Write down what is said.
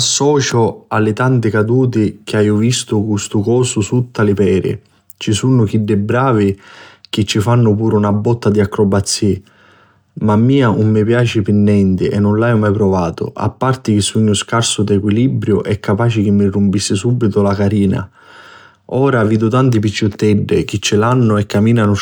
L'associu a li tanti caduti chi haiu vistu cu stu cosa sutta li peri. Ci sunnu chiddi bravi chi ci fannu puru na botta di acrubazii ma a mia nun piaci pi nenti e nun l'haiu mai pruvatu, a parti chi sugnu scarsu d'equilibriu e capaci chi mi rumpissi subitu la carina. Ora vidu tanti picciutteddi chi ci l'hannu e ci caminanu